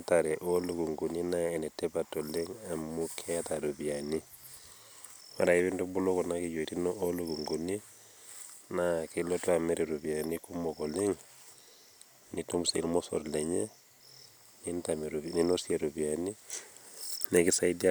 eramatare oolukunkuni naa enetipat oleng amu keeta ropiyiani. ore ake pee intubulu kunakiyiotin ooluknkuni naa ilotu amir iropiyiani kumok oleng nitum sii irmosor lenyena, ninosie iropiyiani. nikisaidia